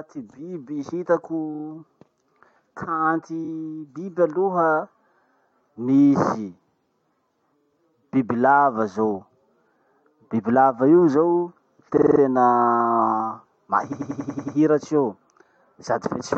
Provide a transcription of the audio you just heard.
ty biby hitako kanty biby aloha misy: bibilava zao. Bibilava io zao tena mahiratsy io sady